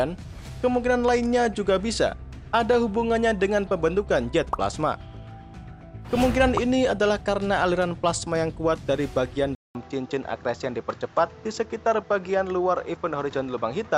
kemungkinan lainnya juga bisa ada hubungannya dengan pembentukan jet plasma. Kemungkinan ini adalah karena aliran plasma yang kuat dari bagian dalam cincin akresi yang dipercepat di sekitar bagian luar event horizon lubang hitam